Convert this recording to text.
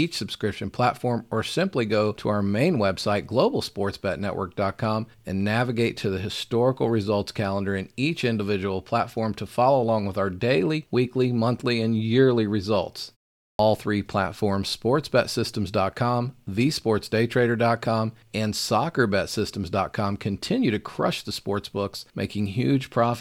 each subscription platform, or simply go to our main website, globalsportsbetnetwork.com, and navigate to the historical results calendar in each individual platform to follow along with our daily, weekly, monthly, and yearly results all three platforms sportsbetsystems.com, thesportsdaytrader.com, and soccerbetsystems.com continue to crush the sports books, making huge profits